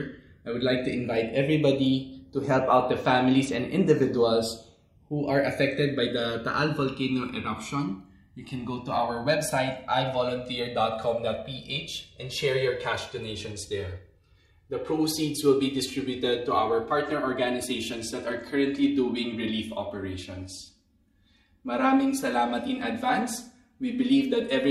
I would like to invite everybody to help out the families and individuals who are affected by the Taal volcano eruption. You can go to our website ivolunteer.com.ph and share your cash donations there. The proceeds will be distributed to our partner organizations that are currently doing relief operations. Maraming salamat in advance. We believe that every